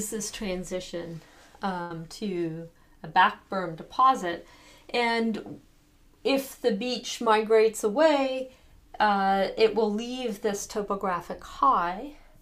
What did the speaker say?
this transition um, to a back berm deposit. And if the beach migrates away, uh, it will leave this topographic high